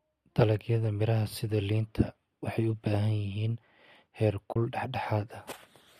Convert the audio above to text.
Dalagyada miraha sida liinta waxay u baahan yihiin heerkul dhexdhexaad ah.